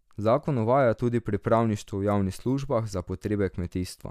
Zakon uvaja tudi pripravništvo v javnih službah za potrebe kmetijstva.